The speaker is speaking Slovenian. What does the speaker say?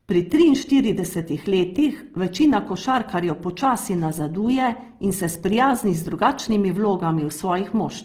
Pri triinštiridesetih letih večina košarkarjev počasi nazaduje in se sprijazni z drugačnimi vlogami v svojih